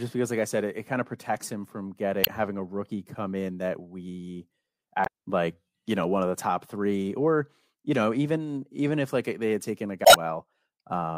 just because, like I said, it, it kind of protects him from getting having a rookie come in that we like you know, one of the top three, or you know, even even if like they had taken a guy Gainwell, um,